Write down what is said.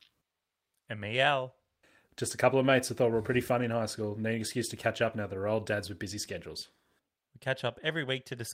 And me, Al. Just a couple of mates that thought were pretty fun in high school, need an excuse to catch up now that our old dads with busy schedules. We catch up every week to